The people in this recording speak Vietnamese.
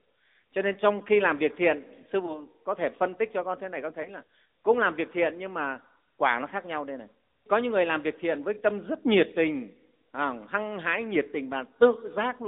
cho nên trong khi làm việc thiện sư phụ có thể phân tích cho con thế này con thấy cũng làm việc thiện nhưng mà quả nó khác nhau đây này có những người làm việc thiện với tâm rất nhiệt tình à, hăng hái nhiệt tình và tự giác